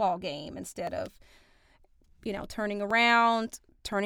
game instead of you know turning around, turning